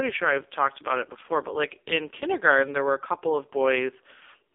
pretty sure I've talked about it before, but like in kindergarten, there were a couple of boys